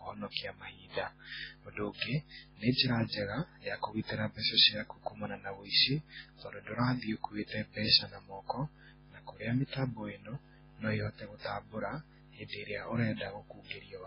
kũhonokia mahinda. Ũndũ ũngĩ nĩ njĩra njega ya kũgitĩra mbeca ciaku kũũmana na ũici tondũ ndũrathiĩ ũkuĩte mbeca na moko, na kũrĩa mĩtambo ĩno no ĩhote gũtambũra, hĩndĩ ĩrĩa ũrenda gũkungĩrio